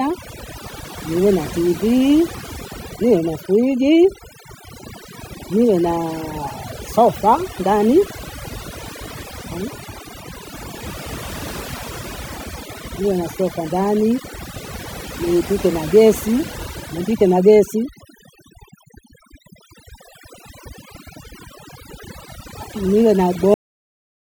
niwe na tivii, niwe na friji, niwe na sofa ndani, niwe na sofa ndani, nipike na gesi, nipike na gesi, niwe na bomba,